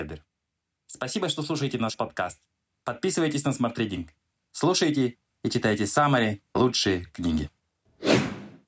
Федер. Спасибо, что слушаете наш подкаст. Подписывайтесь на Smart Reading. Слушайте и читайте самые лучшие книги.